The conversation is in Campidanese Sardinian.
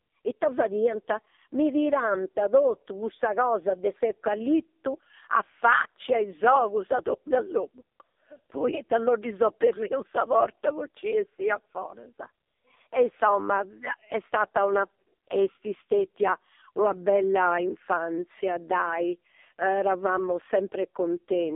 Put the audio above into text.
ita fadiant? Mi tirant totus cussa cosa de s'eucalitu a faci a ia sogus, a donnia logu. Poita non ddis aberiu sa porta po nci essiri a foras. E insoma è stata est stetia una bella infanzia, dai, eravamo sempre contenti.